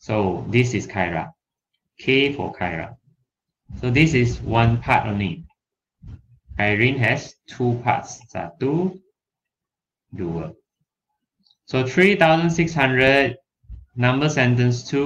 So this is Kyra. K for Kyra. So this is one part only. Irene has two parts. Satu, dua. So 3,600 number sentence